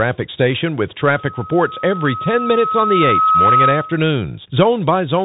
traffic station, with traffic reports every 10 minutes on the 8s, morning and afternoons. Zone by zone